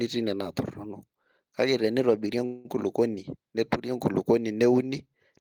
teine naa torono, kake tenitobiri enkulupuoni, neturi enkulupuoni neuni